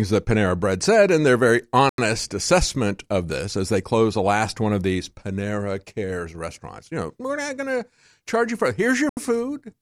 that Panera Bread said in their very honest assessment of this as they close the last one of these Panera Cares restaurants, you know, we're not going to charge you for it. Here's your food.